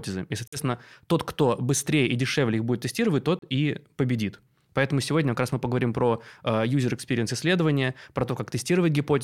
И, соответственно, тот, кто быстрее и дешевле их будет тестировать, тот и победит. Поэтому сегодня как раз мы поговорим про user experience исследования, про то, как тестировать гипотезы,